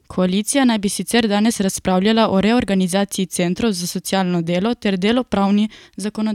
Koalicija naj bi sicer danes razpravljala o reorganizaciji centrov za socialno delo ter delovnopravni